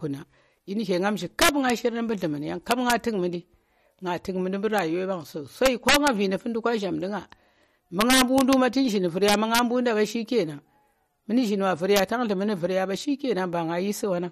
zuni ɗyii nu̱ke ngam shi kap nga shiran mɗu̱ dlu̱man yang kap nga tu̱k munɗi. nga tuk mundi mbu rayuwe mban sosai ko nga vi nu̱ fun nɗu̱kya njamdinya mbu nga mbu nda